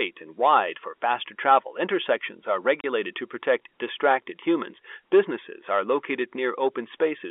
and wide for faster travel. Intersections are regulated to protect distracted humans. Businesses are located near open spaces